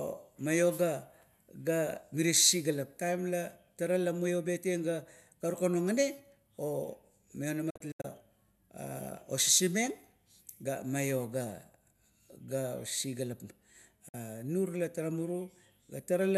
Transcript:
ga maiom gamire sisigalap taim, tara la muio betieng, ga karukan ogane omaionamat la osisimeng ga maio ga sisigalapit. nur la tara muru na tara